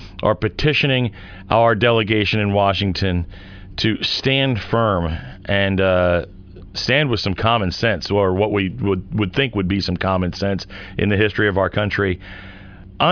are petitioning our delegation in Washington to stand firm and uh, stand with some common sense, or what we would, would think would be some common sense in the history of our country. I'm